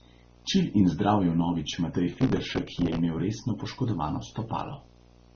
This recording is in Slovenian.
Čil in zdrav je vnovič Matej Fideršek, ki je imel resno poškodovano stopalo.